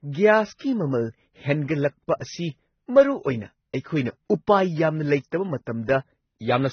ꯒ꯭ꯌꯥꯁꯀꯤ ꯃꯃꯜ ꯍꯦꯟꯒꯠꯂꯛꯄ ꯑꯁꯤ, ꯃꯔꯨꯑꯣꯏꯅ ꯑꯩꯈꯣꯏꯅ ꯎꯄꯥꯏ ꯌꯥꯝꯅ ꯂꯩꯇꯕ ꯃꯇꯝꯗ, ꯌꯥꯝꯅ